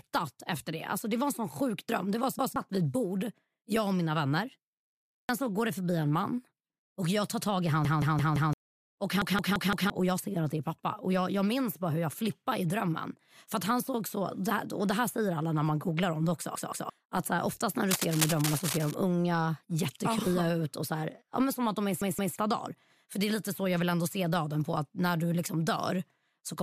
efter det. Alltså det var en sån sjuk dröm. Det var så, vi satt vid ett bord jag och mina vänner. Sen så går det förbi en man och jag tar tag i hans hand. Och Han vänder sig om och jag ser att det är pappa. Och Jag, jag minns bara hur jag flippade i drömmen. För att han såg så, och det här säger alla när man googlar om det också. Att så här, oftast när du ser dem i drömmarna så ser de unga, jättekrya oh. Ah. ut. Och så här, ja, men som att de är i sina bästa dagar. För det är lite så jag vill ändå se döden på. Att när du liksom dör så